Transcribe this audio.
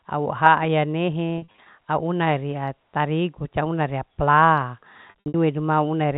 au haaya nehe au una ria tarigu. au una ria pla niwe du mauna